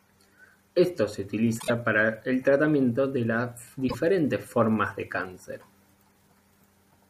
Estos se utilizan para el tratamiento de diferentes formas de cáncer.